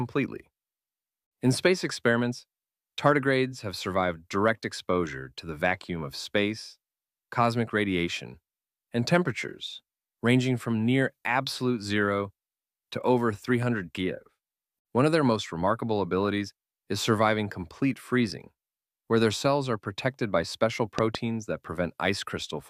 completely. In space experiments, tardigrades have survived direct exposure to the vacuum of space, cosmic radiation, and temperatures ranging from near absolute zero to over 300 Giev. One of their most remarkable abilities is surviving complete freezing, where their cells are protected by special proteins that prevent ice crystal